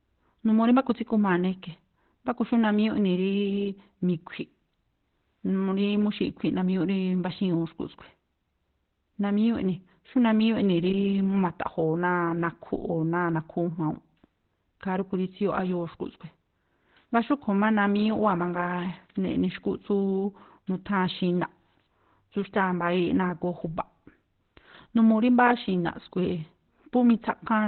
Numuu rí mbáku tsíkujmaa̱ náá e̱ke̱, mbáku xú namíñúꞌ eꞌnii̱ rííí mi̱khui̱ꞌ, numuu rí mú xíi̱ꞌ íkhuíꞌ namíñúꞌ rí mbaxíñu̱u xkúꞌ skui̱. Namíñúꞌ eꞌnii̱, xú namíñúꞌ eꞌnii̱ rííí mata̱ꞌjo̱o̱ náa̱ nakhúꞌ o̱ náa̱ nakhúú jma̱wunꞌ, ikhaa rúꞌkhui̱ rí tsíyóꞌ áyóo̱ xkúꞌ skui̱. Ngáa̱ xúꞌkhui̱ má namíñúꞌ wáa mangaa neꞌni xkúꞌ tsúúú nutháa̱n xinaꞌ, tsú xtáa̱ mbayííꞌ náa̱ agoo ju̱ba̱ꞌ numuu rí mbáá xinaꞌ skui̱, phú mitsákháán